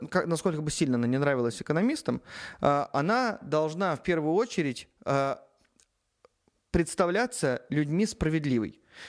насколько бы сильно она не нравилась экономистам, а, она должна в первую очередь а, представляться людьми справедливой.